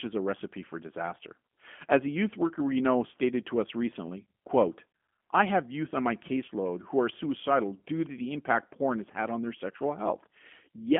is a recipe for disaster. As a youth worker we know stated to us recently, quote, I have youth on my caseload who are suicidal due to the impact porn has had on their sexual health. Yes